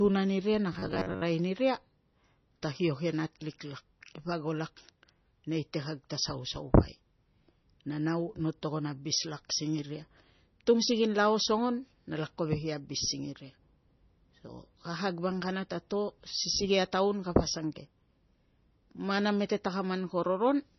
tun aniria na kag ararai niria ta kio ke natlik lak. Kipa ago lak neite kag ta sausaupai na nau no togon abis lak singiria, tung si kinla osongon na nala kovek i abis singiria. Ko kakag vang kana ta to si sikei a taun kapo asangke, man a mete takaman ko roron